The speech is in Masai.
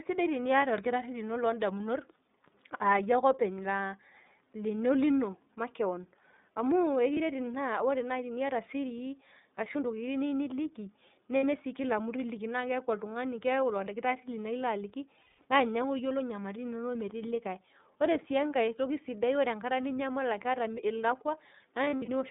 Keisidai teniata olkitarri lino loondamunot aayie ake openy laa ninye olino makeon amu ekiret ina ore naaji teniyata sirii ashu ntokitin akeyie niyieu niliki neme sii kila mtu iliki naa keeku oltung'ani, keeku ilo kitarri lino ake ilo aliki naa ninye ake oyiolo nyamalitin inonok metii likai. Ore sii enkae toki sidai ore enkata ninyamal ake hata ilakwa naa tiniwoshoki